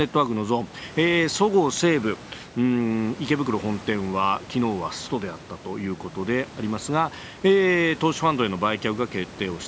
ネットワークのゾーン、えそごう西武、うん、池袋本店は、昨日はストであったということでありますが、えー、投資ファンドへの売却が決定をし